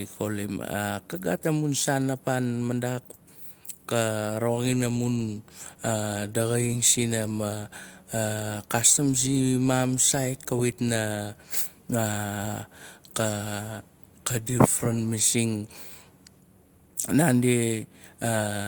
Ka roxin amun daxaing sina. ma kastam simam sait kavit na di farent masing naandi